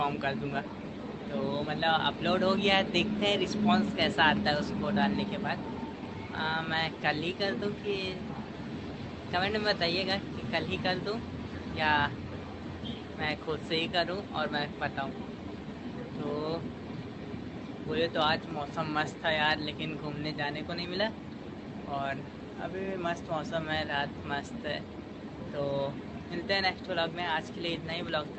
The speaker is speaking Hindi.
कर दूँगा तो मतलब अपलोड हो गया है देखते हैं रिस्पांस कैसा आता है उसको डालने के बाद हाँ मैं कल ही कर दूँ कि कमेंट में बताइएगा कि कल ही कर दूँ या मैं खुद से ही करूँ और मैं बताऊँ तो बोले तो आज मौसम मस्त था यार लेकिन घूमने जाने को नहीं मिला और अभी भी मस्त मौसम है रात मस्त है तो मिलते हैं नेक्स्ट व्लॉग में आज के लिए इतना ही व्लॉग